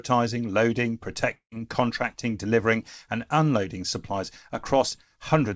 prioritizing, loading, protecting, contracting, delivering, and unloading supplies across hundreds